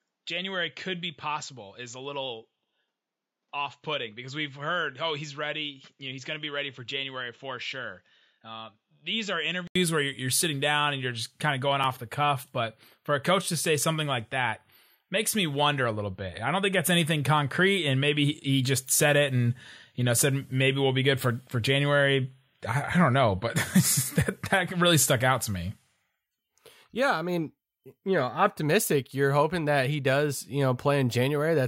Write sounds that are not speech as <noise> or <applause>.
January could be possible is a little off putting because we've heard oh he's ready you know he's going to be ready for January for sure. Uh, these are interviews where you're, you're sitting down and you're just kind of going off the cuff, but for a coach to say something like that makes me wonder a little bit. I don't think that's anything concrete, and maybe he just said it and you know said maybe we'll be good for for January I, I don't know, but <laughs> that that really stuck out to me. Yeah, I mean, you know, optimistic. You're hoping that he does, you know, play in January. That's